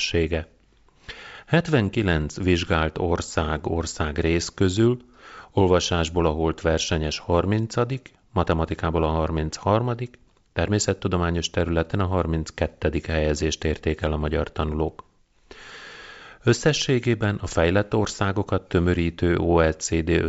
képessége. 79 vizsgált ország ország rész közül, olvasásból a holt versenyes 30 matematikából a 33 természettudományos területen a 32. helyezést érték el a magyar tanulók. Összességében a fejlett országokat tömörítő OECD